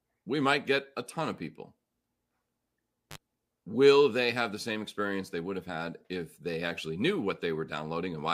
We might get a ton of people. Will they have the same experience they would have had if they actually knew what they were downloading and why